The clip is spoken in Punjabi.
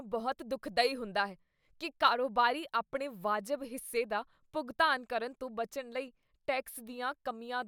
ਬਹੁਤ ਦੁਖਦਾਈ ਹੁੰਦਾ ਹੈ ਕੀ ਕਾਰੋਬਾਰੀ ਆਪਣੇ ਵਾਜਬ ਹਿੱਸੇ ਦਾ ਭੁਗਤਾਨ ਕਰਨ ਤੋਂ ਬਚਣ ਲਈ ਟੈਕਸ ਦੀਆਂ ਕਮੀਆਂ